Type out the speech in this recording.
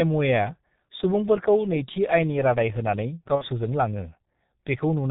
एम्वेआ सुबुंफोरखौ नैथि आयनि रादाय होनानै गावसोरजों लाङो, बेखौ